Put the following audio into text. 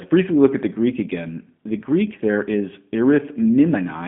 briefly look at the Greek again. The Greek there is erythmimini